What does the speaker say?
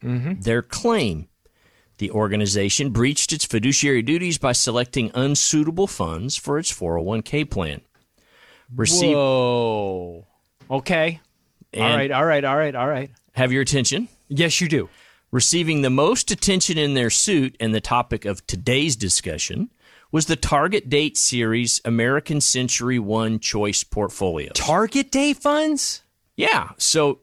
Mm-hmm. Their claim the organization breached its fiduciary duties by selecting unsuitable funds for its 401k plan. Receive- Whoa. Okay. And all right, all right, all right, all right. Have your attention. Yes, you do. Receiving the most attention in their suit and the topic of today's discussion was the Target Date Series American Century One Choice Portfolio. Target Date funds? Yeah. So